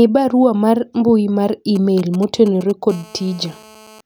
barua mar mbui mar email motenore kod tija